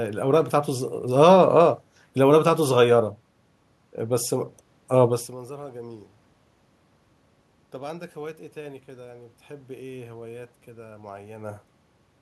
آه، الاوراق بتاعته ز... اه اه الاوراق بتاعته صغيرة آه، بس اه بس منظرها جميل طب عندك هوايات ايه تاني كده يعني بتحب ايه هوايات كده معينة